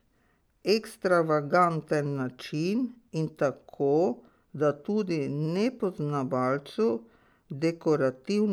ekstravaganten način in tako, da tudi nepoznavalcu dekorativnih